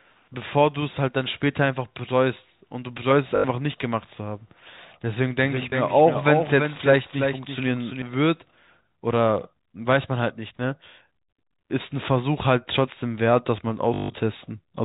bevor du es halt dann später einfach bereust. Und du bereust es einfach nicht gemacht zu haben. Deswegen denke ich mir, auch wenn es jetzt vielleicht nicht funktionieren wird, oder weiß man halt nicht, ne? Ist ein Versuch halt trotzdem wert, das mal auszutesten.